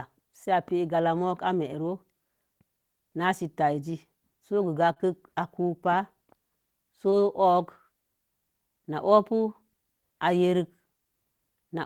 gala'a mokə a merehir na, sitəh ē zi sogo akip ǎ ku'upa so wu'ukə na o'okə ā yerik